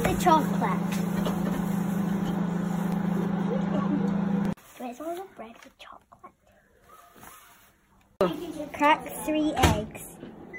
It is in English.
the chocolate. Where's all the bread with chocolate? Crack three eggs.